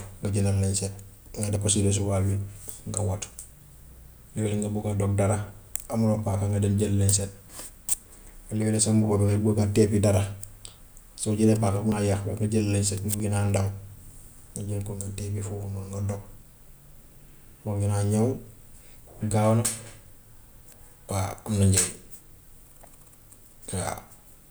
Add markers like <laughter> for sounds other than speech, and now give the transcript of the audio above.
nga jënda lañset, nga def ko si rasoir bi nga watu, nekkee danga bugga dog dara amoo paaka nga dem jël lañset <noise> léeg-léeg sa mbuba bi ngay bugga teppi dara soo jëlee paaka mun naa yàqu, nga jël lañset moo gën a ndaw, nga jël ko nga teppi foofu noonu nga dog, moo gën a ñaw gaaw na <noise> waaw am na njëriñ <noise> waaw.